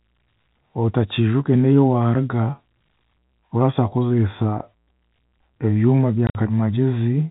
otakiijuke n'ehi waaruga, orabaasa kukozeesa ebyoma bya karimagyezi